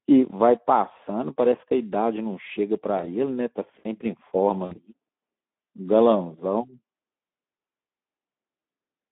que vai passando, parece que a idade não chega para ele, né? Tá sempre em forma ali. Um Galanzão.